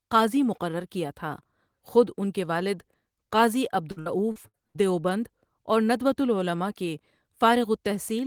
قاضی مقرر کیا تھا خود ان کے والد قاضی عبد الرؤف دیوبند اور ندوۃالعلماء کے فارغ التحصیل